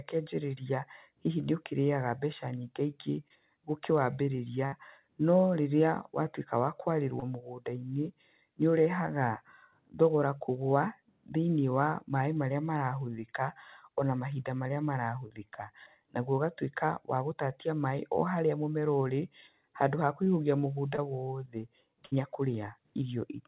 kĩambĩrĩria hihi nĩ ũkĩrĩaga mbeca nyingĩ ũkĩwambĩrĩria, no rĩrĩa watuĩka wa kwarĩrwo mũgũnda-inĩ, nĩ ũrehaga thogora kũgũa thĩinĩ wa maaĩ marĩa marahũthĩka, ona mahinda marĩa marahũthĩka. Naguo ũgatuĩka wa gũtatia maaĩ o harĩa mũmera ũrĩ, handũ wa kũihũgia mũgũnda wothe nginya kũrĩa irio